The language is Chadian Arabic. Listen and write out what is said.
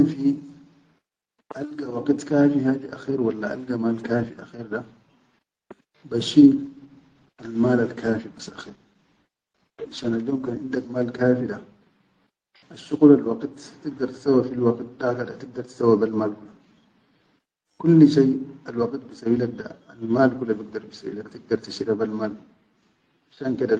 fi alga waqit kafi hadi akher walla alga mal kafi hadi akher da, bashil almal alkafi bas akher, finshan alyom kan indak mal kafi da asshuqulal waqit tigdar tisawwa filwaqid daka da tigdar tisawwabel mal kula, kulli shai al waqit bisawwii lek da almaal kula bikdar bisawwi lek, tigdar tishira bel maal shan kedal